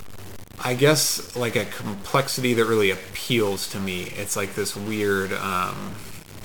I guess, like a complexity that really appeals to me. It's like this weird, um,